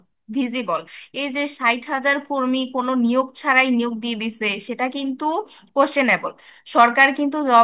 visible এই যে ষাট হাজার কর্মী কোনো নিয়োগ ছাড়াই নিয়োগ দিয়ে দিছে সেটা কিন্তু কোশ্চেনেবল সরকার কিন্তু জবাব